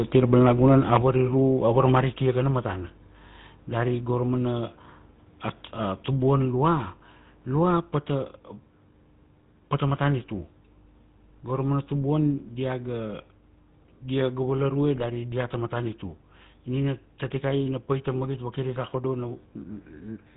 ati ra balanagunan. A variru, a varmari i ki a kanama tana. Dari go ra mana, a tubuan lua, lua pata, pata matanitu. Go ra mana tubuan dia ga, diaga valarue dari ba diat a matanitu. Nina tatikai na pait ta magit vakiri takodo, na,